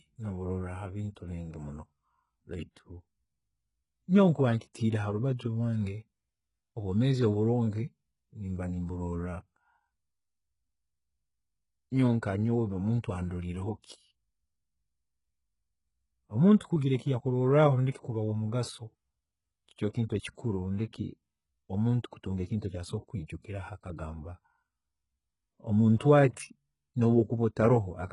nkaburoorra habintu bingi muno baitu nyowe obunkuba nkitiire harubaju rwange, obwomeezi oburungi nimba nimburoorraho, nyowe nka nyowe nomuntu andoriireho ki. Omuntu kugira eki yakuroorraho ndiki kuba owomugaso nikyo kintu ekikuru rundi ki omuntu kutunga ekintun eki asobola kukwiijukiraho akagamba omuntu ati nobu okuba otaroho